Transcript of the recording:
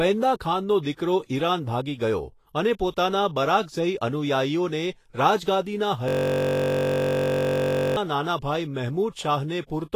પૈંદા ખાનનો દીકરો ઈરાન ભાગી ગયો અને પોતાના બરાકઝઈ અનુયાયીઓને રાજગાદીના નાના ભાઈ મહમૂદ શાહને પૂરતો